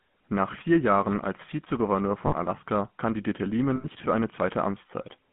Nach vier Jahren als Vizegouverneur von Alaska, kandidierte Leman nicht für eine zweite Amtszeit.